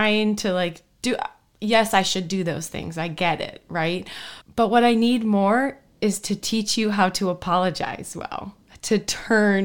trying to like do yes, I should do those things. I get it, right? But what I need more is to teach you how to apologize well to turn